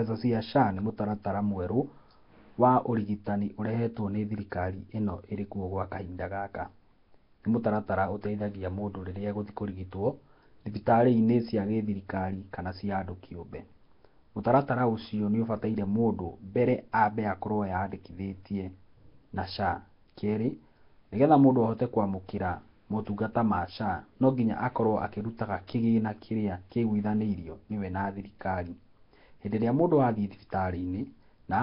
Mbeca cia SHA nĩ mũtaratara mwerũ wa ũrigitani ũrehetwo nĩ thirikari ĩno, ĩrĩ kuo gwa kahinda gaka, nĩ mũtaratara ũteithagia mũndũ rĩrĩa, egũthiĩ kũrigĩtwo thibitarĩ-inĩ cia gĩthirikari kana cia andũ kĩumbe, mũtaratara ũcio nĩ ũbataire mũndũ mbere ambe ye yandĩkĩthĩtie na SHA, kerĩ nĩgetha mũndũ ahote gũkorwo eyandĩkithĩte na motungata ma SHA no mũhaka akorwo akĩrutaga kĩgĩna kĩrĩa kĩiguithanĩirio nĩ we na thirikari. Hĩndĩ ĩrĩa mũndũ athiĩ thibitarĩ-inĩ na